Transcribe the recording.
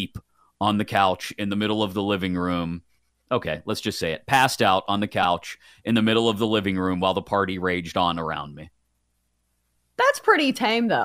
on the couch in the middle of the living room. Okay, let's just say it. Passed out on the couch in the middle of the living room while the party raged on around me. That's pretty tame though